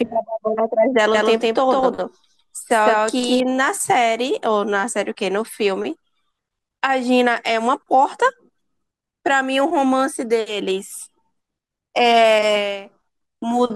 fica babando atrás dela o tempo todo. Só que na série, ou na série o quê? No filme, a Gina é uma porta. Pra mim, o romance deles é muda